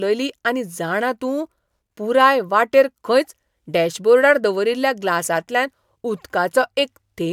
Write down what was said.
चलयली आनी जाणा तूं, पुराय वाटेर खंयच डॅशबोर्डार दवरिल्ल्या ग्लासांतल्यान उदकाचो एक